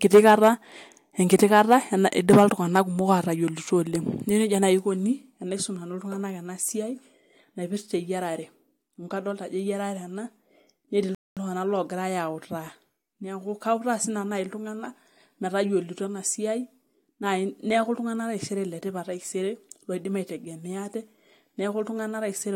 kata eidipa iltung'anak kumok atayiolito oleng. Niaku nejia naaji eikoni tenaisum nanu iltung'anak eena siai naipirta eyiarare. Amuu kadolta aajo eyiararee eena netii iltung'anak logirae autaa, niaku kautaa naaji sinanu iltung'anak, metayiolito eena siai, niaku iltung'anak naaji letipat taisere, loidim aitegemea aate, niaku iltung'anak taisere